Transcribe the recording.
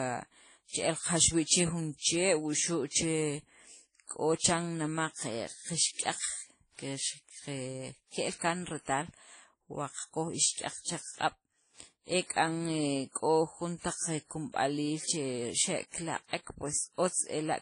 che'el qaqjax wii' che jun chee' wuxu' che k'o chiran nemaq qixk'yaq kex ke'l kaan retaal wa qakoj ixk'yaq che qaq'ab' e k'an k'o jujon taq kunb'aliil che xe' kelaq'ek pues otz ela'